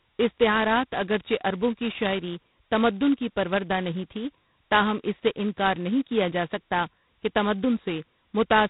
استعارات اگرچہ عربوں کی شاعری تمدن کی پروردہ نہیں تھی تاہم اس سے انکار نہیں کیا جاسکتا کہ تمدن سے متاثر